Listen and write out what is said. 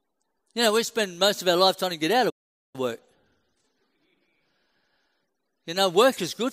You know, we spend most of our life trying to get out of work. You know, work is good